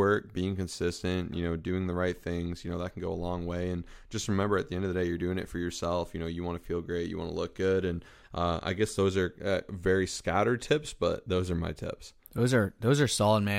work being consistent you know doing the right things you know that can go a long way and just remember at the end of the day you're doing it for yourself you know you want to feel great you want to look good and uh, i guess those are uh, very scattered tips but those are my tips those are those are solid man